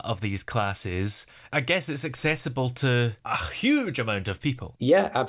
of these classes, I guess it's accessible to a huge amount of people. Yeah,